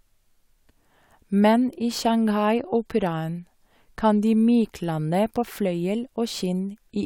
Men i Shanghai-operaen kan de myklande på fløyel og skinn i